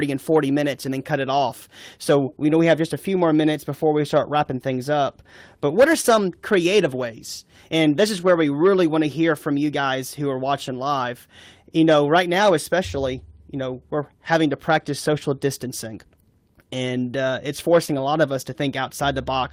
and 40 minutes and then cut it off. So we know we have just a few more minutes before we start wrapping things up. But what are some creative ways? And this is where we really want to hear from you guys who are watching live. You know, right now, especially, you know, we're having to practice social distancing and uh, it's forcing a lot of us to think outside the box